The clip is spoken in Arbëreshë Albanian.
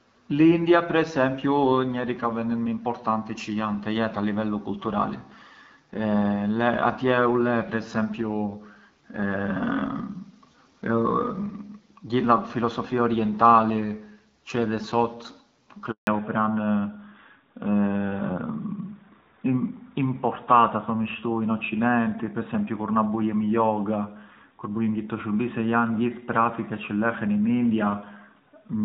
L’India per esempiu ë njeri te vendet më importanti a livellu culturali çë kemi te jeta, atje u le per esempiu gjithë la filosofia orientali çë edhe sot kleu pranë imp…importata thomi shtu in occidente, kur per esempi una bujëm yoga e gjithë këto shurbise ato jan pratiche çë lehen in India